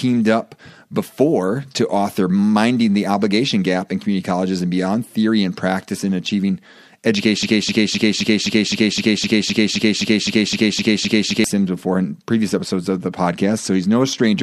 teamed up before to author Minding the Obligation Gap in Community Colleges and Beyond Theory and Practice in Achieving Educational Sims before in previous episodes of the podcast, so he's no stranger